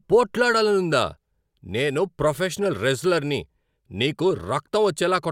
పోట్లాడాలనుందా? నేను ప్రొఫెషనల్ రెజ్లర్ని! నీకు రక్తం వచ్చేలా